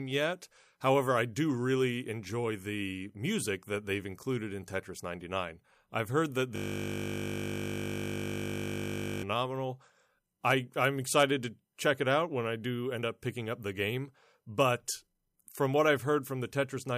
yet. However, I do really enjoy the music that they've included in Tetris 99. I've heard that phenomenal. I I'm excited to check it out when I do end up picking up the game, but from what I've heard from the Tetris